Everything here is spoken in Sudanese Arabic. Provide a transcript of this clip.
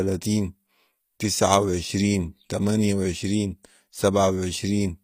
تلاتين ، تسعه وعشرين ، تمانية وعشرين ، سبعه وعشرين